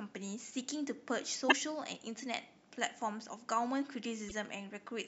companies seeking to purge social and internet platforms of government criticism and risque